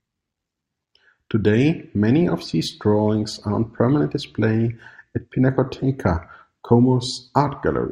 Today, many of these drawings are on permanent display at Pinacoteca, Como's art gallery.